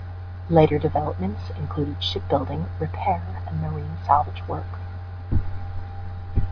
Later developments included shipbuilding, repair and marine salvage work.